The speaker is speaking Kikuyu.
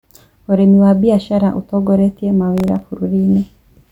ũrĩmi wa biacara ũtongoretiĩ mawĩra bũrũri-inĩ.